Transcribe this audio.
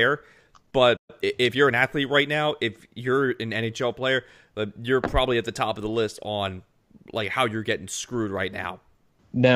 fair, but if you're an athlete right now, if you're an NHL player, uh, you're probably at the top of the list on like how you're getting screwed right now.